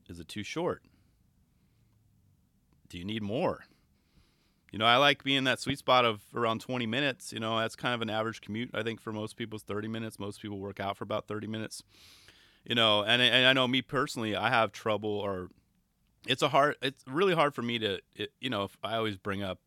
Is it too short? Do you need more? you know, I like being that sweet spot of around 20 minutes. You know, that's kind of an average commute. I think for most people, it's 30 minutes. Most people work out for about 30 minutes. You know, and and I know me personally, I have trouble or it's a hard it's really hard for me to it, you know i always bring up